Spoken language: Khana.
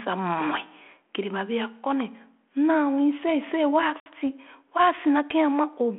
sa mue keerɛ ba bee a kɔ ne m maa nwii seiye seiye waa si wo a si na kèn ama o